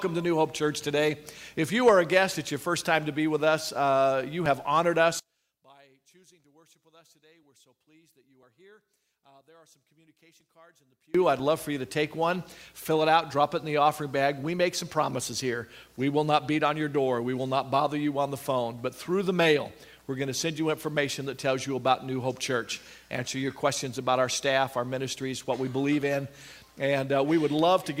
to New Hope Church today. If you are a guest, it's your first time to be with us. Uh, you have honored us by choosing to worship with us today. We're so pleased that you are here. Uh, there are some communication cards in the pew. I'd love for you to take one, fill it out, drop it in the offering bag. We make some promises here. We will not beat on your door, we will not bother you on the phone, but through the mail, we're going to send you information that tells you about New Hope Church, answer your questions about our staff, our ministries, what we believe in, and uh, we would love to